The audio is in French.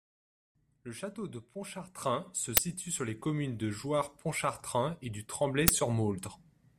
Le château de Pontchartrain se situe sur les communes de Jouars-Pontchartrain et du Tremblay-sur-Mauldre.